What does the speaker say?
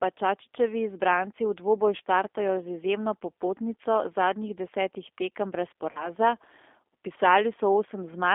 pa Čačićevi izbranci v dvoboj štartajo z izjemno popotnico zadnjih desetih tekem brez poraza, vpisali so osem zmag